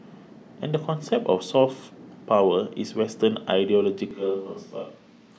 and the concept of soft power is Western ideological construct